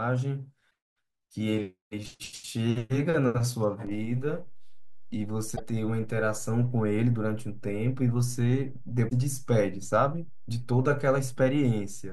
que ele chega na sua vida e você ter uma interação com ele durante um tempo e você depois se despede, sabe? De toda aquela experiência.